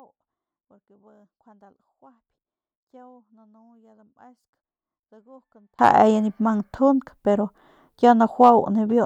purke bi njuande nda gajuyp kiaunanu daguk njee ya nip mang njunk pero kiau najuau